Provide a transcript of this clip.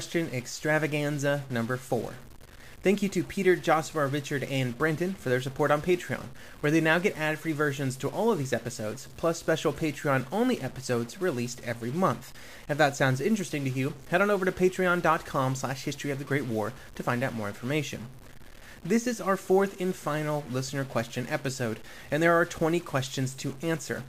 question extravaganza number four. Thank you to Peter, Joshua, Richard, and Brenton for their support on Patreon, where they now get ad free versions to all of these episodes, plus special Patreon only episodes released every month. If that sounds interesting to you, head on over to patreon.com slash history of the Great War to find out more information. This is our fourth and final listener question episode, and there are 20 questions to answer.